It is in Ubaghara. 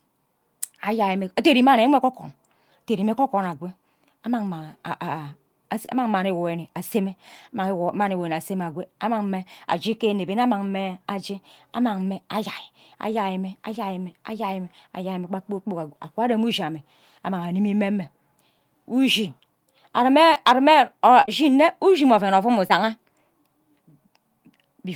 ayai mme ateri manni ewe ghe okwon ateri enwe ghe okwon ateri enwe ghe okwon akwe amang mani ewoni ase mme amang mani ewoni ase mme akwo amang mme aje kimi ineb nne amang mme aje amang mme ayai ayai mme ayai mme ayai mme ayai mme kpa kpor kpok akwo akwa ajem ushi amme amang animi mme mme ushi shin nne ushi mo oven ovum usanga